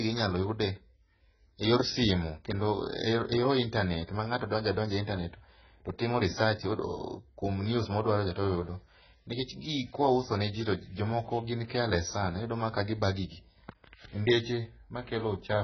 gi inyal yude yor simu kata e yor internet mangato donjo adonja e internet totimo research kuom news modwaro cha toyudo nikech gigi kwauso ne jii jomoko gin careless sana[sc] iyudo mana ka gibaa gigi e ndeche makelo uchafu